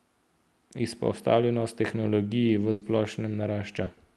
Izpostavljenost tehnologiji v splošnem narašča.